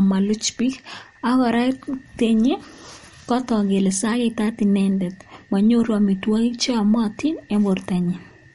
amuluch biik ak koraa tenyi kogatook kele sagitat inendet. Monyoru amitwogik che amotin en bortanyin.